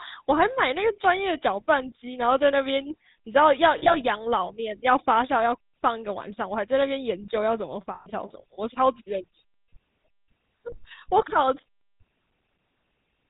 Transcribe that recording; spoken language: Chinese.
我还买那个专业的搅拌机，然后在那边你知道要要养老面，要发酵要。放一个晚上，我还在那边研究要怎么发酵，怎么我超级认真，我考